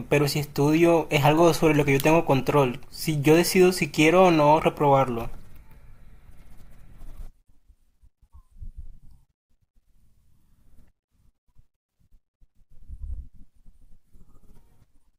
pero si estudio es algo sobre lo que yo tengo control. Si yo decido si quiero o no reprobarlo.